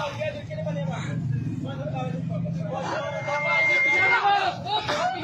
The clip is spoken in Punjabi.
o